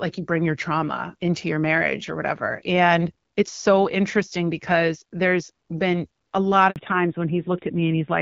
Like you bring your trauma into your marriage or whatever. And it's so interesting because there's been a lot of times when he's looked at me and he's like,